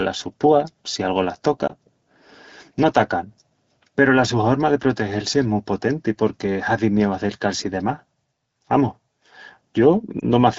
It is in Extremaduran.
las sus púas si algu las toca. No atacan, peru la su horma de protegel-si es mu potenti porque hazi mieu acercal-si de más. Amus, yo no